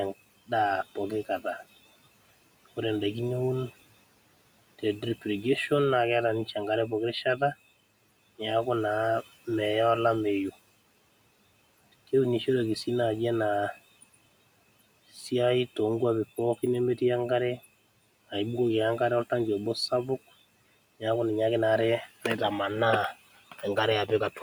endaa poki kata ore indaiki niun te drip irrigation naa keeta ninche enkare poki rishata niaku naa meya olameyu keunishoreki sii naaji ena siai tonkuapi pookin nemetii enkare aibukoki ake enkare oltanki obo sapuk niaku ninye ake inare naitamanaa enkare apik atua